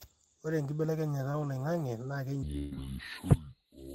ore enkibelekenyata oloing'ang'e naa keinyial eishoi